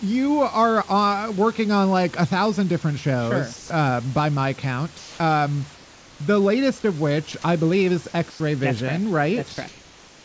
you are uh, working on like a thousand different shows sure. um, by my count. Um. The latest of which I believe is X Ray Vision, That's right? That's correct.